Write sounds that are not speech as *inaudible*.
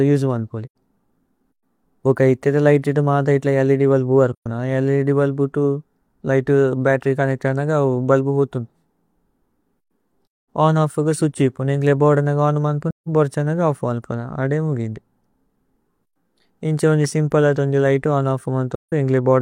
ല ഉസേ വന്പുന്ദു ഭുക്ക। ഇത്ഥേ ലിഘ്ത് ഇതു മാഥ ഇത്ല ലേദ് ബുല്ബു വര്പുന। ലേദ് ബുല്ബു തു ലിഘ്തു ബത്തേര്യ് ചോന്നേച്തു അനഗ ബുല്ബു। *hesitation* ഹോതുനു ഓന് ഓഫ്ഫുഗു സ്വിത്ഛി പുന്ദു ഏന്ക്ലേ। ബോഅര്ദന ഗഓനു വന്പുന്ദു। ഭോഅര്ദ്ഛന ഗ ഓഫ്ഫു। വന്പുന്ദു അന്ഛ സിമ്പല ലിഘ്തു ഓന് ഓഫ്ഫു। വന്പുന്ദു ഏന്ക്ലേ